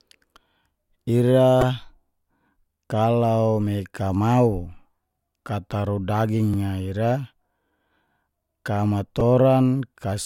Ira kalau me kamau kataru daging ra ira, kamatoran ka